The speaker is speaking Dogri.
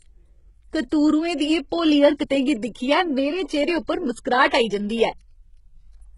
कतूरुएं दियें भोली हरकतें गी दिक्खियै मेरे चेह्‌रे उप्पर मुस्कराह्ट आई जंदी ऐ।